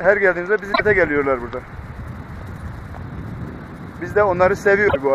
her geldiğimizde bizi ziyarete geliyorlar burada. Biz de onları seviyoruz tabi bu